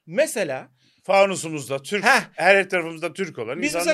mesela fanusumuzda Türk Heh. her tarafımızda Türk olan biz insanlarız. Biz